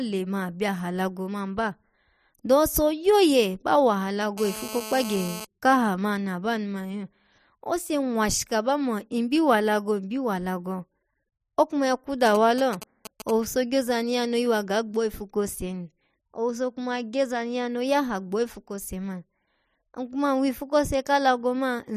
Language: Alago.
lema byaha alago man ba, don ose ogoye ba waha alago ifu kokpagye kaha man na banu mani yo ose nwashika bamo, nbi wa alago, nbi wa alago okume ya kwu dawa lo owuso gyoza ni ya no yuwa ga gbo ifu kose ni, owuso kuma gyoza ni ya ni oyaha gbo ifu kose man nkuma nwwifu kose ka alago man